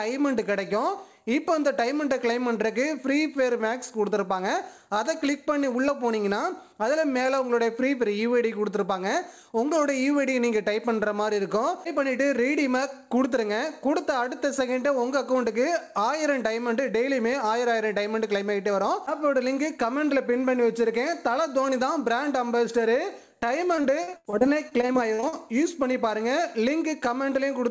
diamond கிடைக்கும் இப்போ இந்த டைமண்ட்டை கிளைம் பண்ணுறதுக்கு ஃப்ரீ ஃபயர் மேக்ஸ் கொடுத்துருப்பாங்க அதை கிளிக் பண்ணி உள்ளே போனீங்கன்னா அதில் மேலே உங்களுடைய ஃப்ரீ ஃபயர் யூஐடி e கொடுத்துருப்பாங்க உங்களுடைய யூஐடி e நீங்கள் டைப் பண்ணுற மாதிரி இருக்கும் டைப் பண்ணிவிட்டு ரீடீமை கொடுத்துருங்க கொடுத்த அடுத்த செகண்டை உங்கள் அக்கௌண்ட்டுக்கு ஆயிரம் டைமண்டு டெய்லியுமே ஆயிரம் ஆயிரம் டைமண்டு கிளைம் ஆகிட்டே வரும் அப்போட லிங்க் கமெண்ட்டில் பின் பண்ணி வச்சுருக்கேன் தலை தோனி தான் பிராண்ட் அம்பாசிடரு டைம் அண்டு உடனே கிளைம் ஆயிரும் யூஸ் பண்ணி பாருங்க லிங்க் கமெண்ட்லையும்